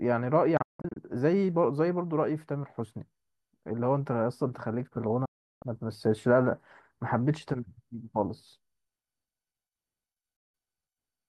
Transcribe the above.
يعني رايي عامه زي بر... زي برضو رايي في تامر حسني اللي هو انت يا اسطى انت خليك في الغنى ما تمثلش لا لا ما حبيتش تامر حسني خالص